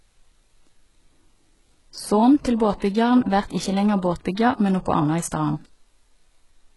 Son til båtbyggjaren vert ikkje lenger båtbyggjar, men noko anna i staden.